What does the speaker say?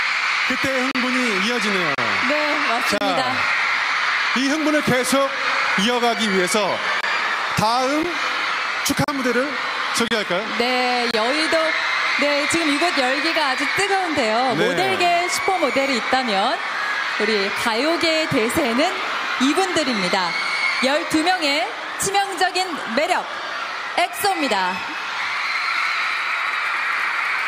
그때 흥분이 이어지네요. 네, 맞습니다. 자, 이 흥분을 계속 이어가기 위해서 다음 축하 무대를 소개할까요? 네, 여의도 네, 지금 이곳 열기가 아주 뜨거운데요. 네. 모델계 슈퍼모델이 있다면 우리 가요계의 대세는 이분들입니다. 12명의 치명적인 매력, 엑소입니다.